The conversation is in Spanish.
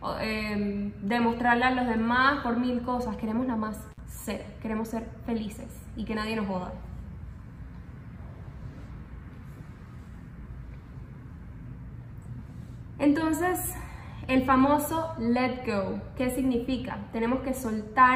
eh, demostrarle a los demás por mil cosas. Queremos nada más ser, queremos ser felices y que nadie nos joda. Entonces, el famoso let go, ¿qué significa? Tenemos que soltar